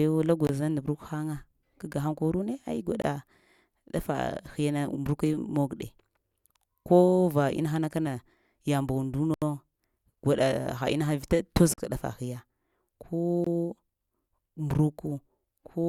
bew ɗowo la gwozna nda mbruk həŋa kagheŋ korone ai gwaɗa dafa hiyana mbruke mog-ɗe ko va inahana kana yaŋ'b unnduna gwaɗa ha inaha vita tozə ka ɗafa hiya ko mburuku ko